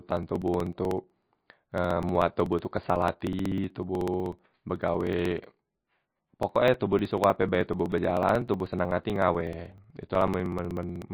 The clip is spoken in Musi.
toboh ontok muat toboh itu kesal ati, toboh begawe pokok e toboh di suka ape bae tu toboh bejalan toboh senang ati ngawe, itu amen men men men